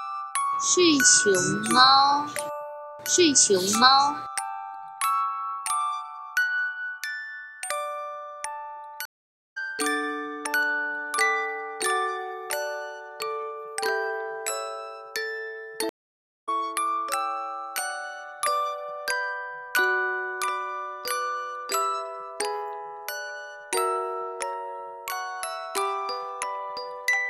睡熊猫，睡熊猫。